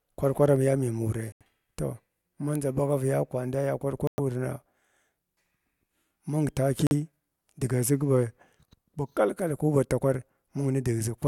kwar kwar am ya miyam wuta tola madnʒa ɓagav ya kwanda kwar kwar wurnaa mung tuviiy dga ʒig ba ba kalkala ku ba ta uwar mung ni dig zig